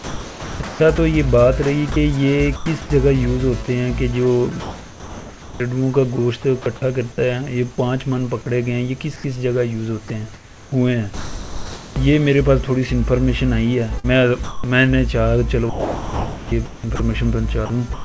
اچھا تو یہ بات رہی کہ یہ کس جگہ یوز ہوتے ہیں کہ جو ڈڈوؤں کا گوشت اکٹھا کرتا ہے یہ پانچ من پکڑے گئے ہیں یہ کس کس جگہ یوز ہوتے ہیں ہوئے ہیں یہ میرے پاس تھوڑی سی انفارمیشن آئی ہے میں نے چاہا چلو آپ کے تک یہ انفارمیشن پہنچا دوں